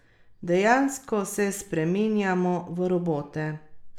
Dejansko se spreminjamo v robote.